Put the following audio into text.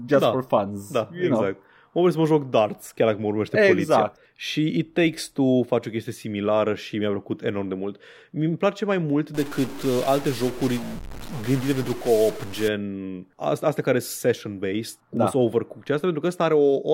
just da. for fun. Da, you exact. Know. Mă vreau să mă joc darts, chiar dacă mă urmește exact. poliția. Și It Takes Two face o chestie similară și mi-a plăcut enorm de mult. Mi-mi place mai mult decât uh, alte jocuri gândite pentru co-op, gen astea care sunt session-based, da. nu overcooked. Asta pentru că asta are o,